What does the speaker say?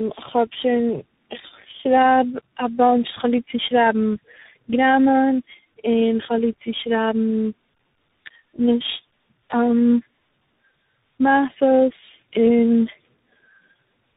איך האב שוין- איך שרייב א באנטש, איך האב ליב צו שרייבן גראמען, און איך האב ליב צו שרייבן נישט מעשיות און